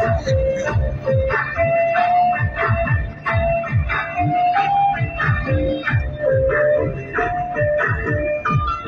Thank you.